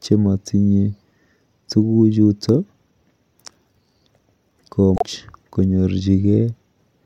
chematinye tuguk chuton komuch konyorchigei